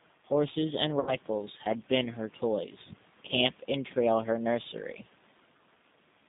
Horses and rifles had been her toys, camp and trail her nursery.